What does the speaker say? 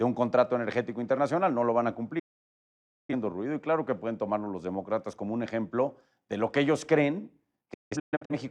de un contrato energético internacional, no lo van a cumplir. haciendo ruido y claro que pueden tomarnos los demócratas como un ejemplo de lo que ellos creen, que simplemente México